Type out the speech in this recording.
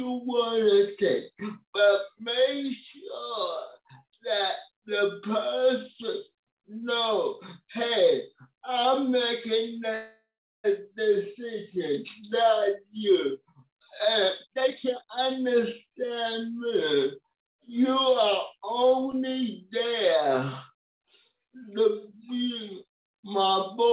you want to say, but make sure that the person know, hey, I'm making the decision, not you. And they can understand me. You are only there the being my